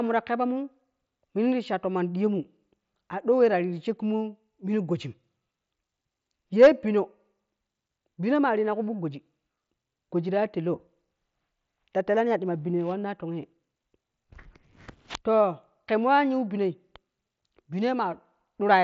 mu ta keɓemu, meri ti sha'a toomon tei, a ɗon we ta re shak ki me min gojin, ye bino bino ma rena ku buk goji, goji ta ya telyo, ta tellani ye ɗuma bino ye wan nei to hen, to ke mo an yi ɓino bino ma dura